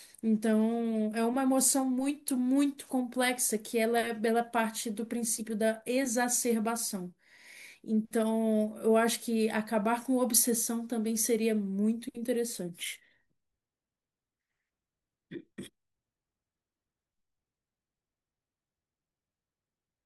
Então, é uma emoção muito, muito complexa que ela, ela parte do princípio da exacerbação. Então, eu acho que acabar com obsessão também seria muito interessante.